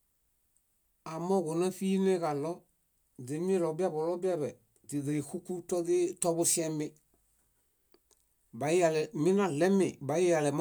amooġo náṗineġaɭo źimilobiaḃulobiaḃe źíźaixuku toḃuŝemi. Baiyale, minaɭemi, baiyale